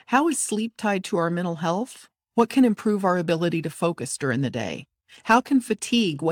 How is sleep tied to our mental health? What can improve our ability to focus during the day? How can fatigue weigh